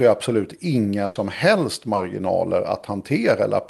det ju absolut inga som helst marginaler att hantera eller